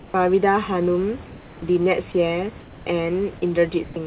Faridah Hanum Lynnette Seah and Inderjit